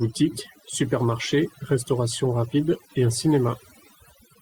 boutiques, supermarché, restauration rapide et un cinéma.